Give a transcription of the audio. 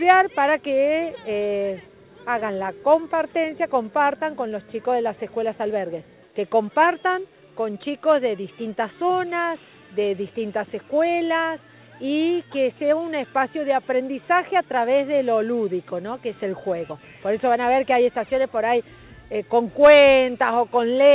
Vial, para que eh, hagan la compartencia, compartan con los chicos de las escuelas albergues, que compartan con chicos de distintas zonas, de distintas escuelas y que sea un espacio de aprendizaje a través de lo lúdico, ¿no? que es el juego. Por eso van a ver que hay estaciones por ahí eh, con cuentas o con